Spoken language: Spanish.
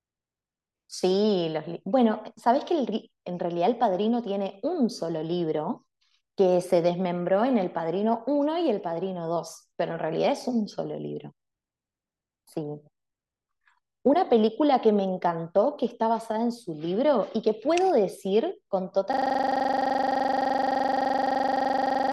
sí, los li- Bueno, ¿sabés que el ri- en realidad El Padrino tiene un solo libro que se desmembró en El Padrino uno y El Padrino dos, Pero en realidad es un solo libro. Sí. Una película que me encantó, que está basada en su libro y que puedo decir con total